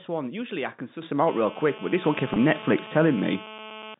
ones? Usually, I can suss them out real quick, but this one came from Netflix telling me